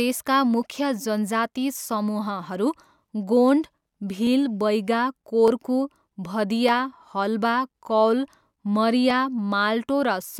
प्रदेशका मुख्य जनजाति समूहहरू गोन्ड, भिल, बैगा, कोर्कू, भदिया, हलबा, कौल, मरिया, मालटो र